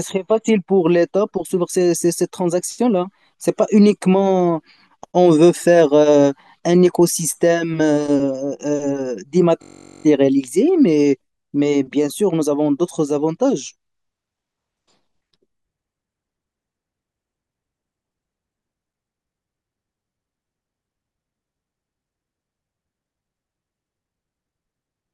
serait facile pour l'État pour suivre ces, ces, ces transactions-là. C'est pas uniquement on veut faire euh, un écosystème euh, euh, dématérialisé, mais, mais bien sûr, nous avons d'autres avantages.